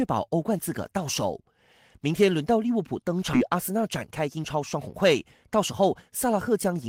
保欧冠资格到手。明天轮到利物浦登场，与阿森纳展开英超双红会。到时候，萨拉赫将迎